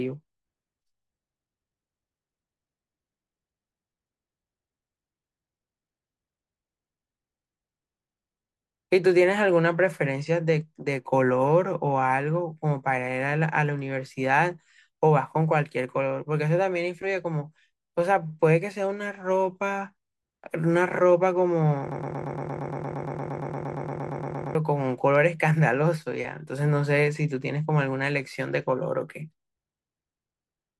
frío. ¿Y tú tienes alguna preferencia de, de color o algo como para ir a la, a la universidad o vas con cualquier color? Porque eso también influye como, o sea, puede que sea una ropa, una ropa como Pero con un color escandaloso ya. Entonces no sé si tú tienes como alguna elección de color o qué.